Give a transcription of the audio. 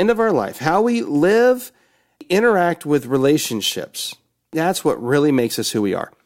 end of our life, how we live interact with relationships, that's what really makes us who we are.